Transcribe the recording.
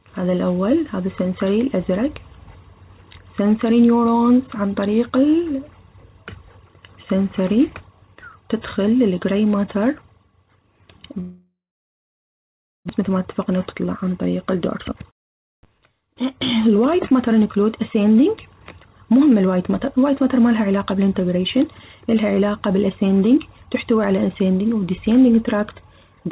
هذا الأول هذا السنسري الأزرق سنسري نيورونز عن طريق السنسري تدخل الجراي ماتر مثل ما اتفقنا وتطلع عن طريق الدورسال الوايت ماتر انكلود اسيندينج مهم الوايت ماتر الوايت ماتر ما لها علاقة بالانتجريشن لها علاقة بالاسيندينج تحتوي على أسيندينج وديسيندينج تراكت tract